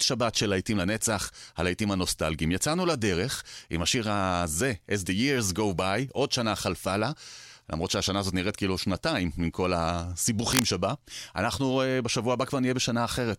שבת של להיטים לנצח, הלהיטים הנוסטלגיים. יצאנו לדרך עם השיר הזה, As the years go by, עוד שנה חלפה לה. למרות שהשנה הזאת נראית כאילו שנתיים עם כל הסיבוכים שבה. אנחנו אה, בשבוע הבא כבר נהיה בשנה אחרת.